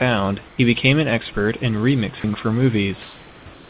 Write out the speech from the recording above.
sound, he became an expert in remixing for movies.